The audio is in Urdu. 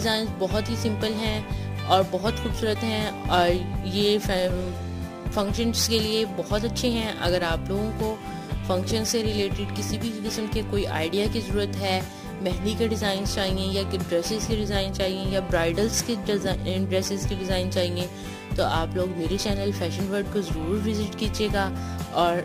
ڈیزائنز بہت ہی سمپل ہیں اور بہت خوبصورت ہیں اور یہ فنکشنز کے لیے بہت اچھے ہیں اگر آپ لوگوں کو فنکشن سے ریلیٹڈ کسی بھی قسم کے کوئی آئیڈیا کی ضرورت ہے مہندی کے ڈیزائنز چاہیے یا ڈریسز کے ڈیزائن چاہیے یا برائیڈلز کے ڈریسز کے ڈیزائن چاہیے تو آپ لوگ میری چینل فیشن ورڈ کو ضرور وزٹ کیجیے گا اور